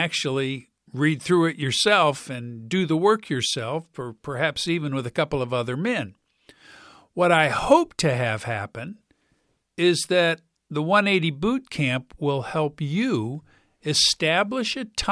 actually read through it yourself and do the work yourself, or perhaps even with a couple of other men. What I hope to have happen is that the 180 Boot Camp will help you establish a